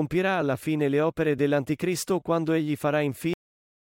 compirà alla fine le opere dell'Anticristo quando egli farà infine